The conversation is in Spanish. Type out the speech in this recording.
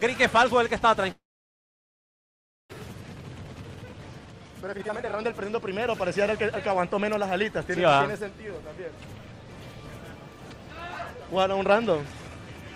creí que Falco era el que estaba tranquilo. Pero definitivamente Randall perdiendo primero parecía era el que, aguantó menos las alitas. Tiene, sentido también. Bueno, un random.